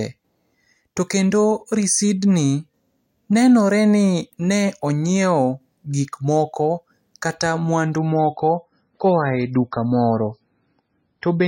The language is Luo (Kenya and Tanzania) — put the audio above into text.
To kendo risidni, nenoreni ne ong'ieo gikmoko kata mwandu moko koae duka moro. To